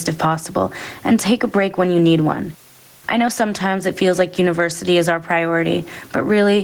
if possible and take a break when you need one. I know sometimes it feels like university is our priority, but really,